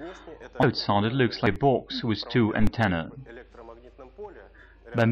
on outside it looks like box with two antennae. By